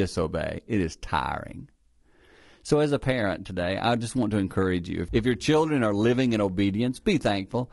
disobey, it is tiring. So, as a parent today, I just want to encourage you. If your children are living in obedience, be thankful.